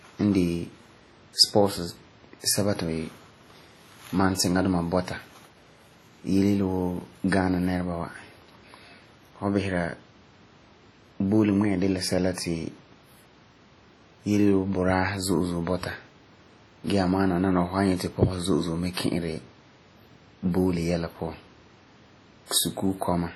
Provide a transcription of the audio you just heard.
n de sports sɛba ti mam tiŋa duma bɔta yele yele wuu Ghana nɛreba wa. Fu wan bisera booli ŋmɛ'a de la sɛla ti yele yele wuu budaasi zo'e zo'e bɔta. Gee amaa nananawa, fu wan nyɛ ti pɔgesi zo'e zo'e mi ki'iri booli yɛla puan. Sukuu kɔma